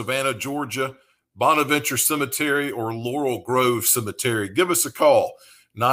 Savannah, Georgia, Bonaventure Cemetery, or Laurel Grove Cemetery, give us a call